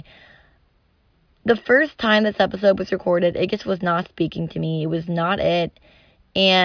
the first time this episode was recorded, it just was not speaking to me. It was not it